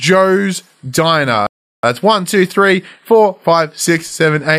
Joe's Diner. That's 1, 2, 3, 4, 5, 6, 7, 8,